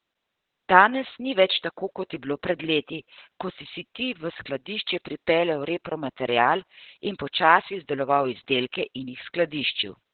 Danes ni več tako kot je bilo pred leti, ko si si ti v skladišče pripeljal repromaterial in počasi izdeloval izdelke in jih skladiščil.